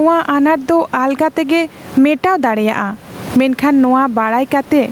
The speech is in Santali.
ᱱᱚᱣᱟ ᱟᱱᱟᱴ ᱫᱚ ᱟᱞᱜᱟ ᱛᱮᱜᱮ ᱢᱮᱴᱟᱣ ᱫᱟᱲᱮᱭᱟᱜᱼᱟ, ᱢᱮᱱᱠᱷᱟᱱ ᱱᱚᱣᱟ ᱵᱟᱰᱟᱭ ᱠᱟᱛᱮᱜ